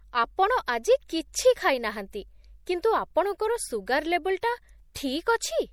ଆପଣ ଆଜି କିଛି ଖାଇନାହାନ୍ତି, କିନ୍ତୁ ଆପଣଙ୍କର ସୁଗାର ଲେବଲ୍‌ଟା ଠିକ୍ ଅଛି!